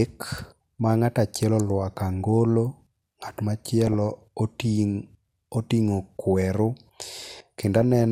ma ng'ato achiel orwako angolo, ng'at machielo oting'o kweru, kendo aneno